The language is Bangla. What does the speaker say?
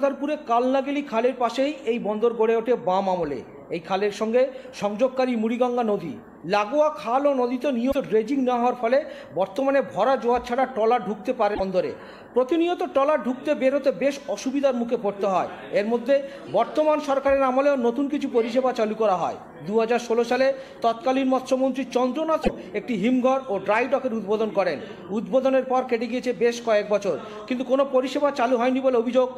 গঙ্গাধরপুরে কালনাগেলি খালের পাশেই এই বন্দর গড়ে ওঠে বাম আমলে এই খালের সঙ্গে সংযোগকারী মুড়িগঙ্গা নদী লাগোয়া খাল ও নদীতে নিয়মিত ড্রেজিং না হওয়ার ফলে বর্তমানে ভরা জোয়ার ছাড়া ট্রলার ঢুকতে পারে বন্দরে প্রতিনিয়ত ট্রলার ঢুকতে বেরোতে বেশ অসুবিধার মুখে পড়তে হয় এর মধ্যে বর্তমান সরকারের আমলেও নতুন কিছু পরিষেবা চালু করা হয় দু সালে তৎকালীন মৎস্যমন্ত্রী চন্দ্রনাথ একটি হিমঘর ও ড্রাই ডকের উদ্বোধন করেন উদ্বোধনের পর কেটে গিয়েছে বেশ কয়েক বছর কিন্তু কোনো পরিষেবা চালু হয়নি বলে অভিযোগ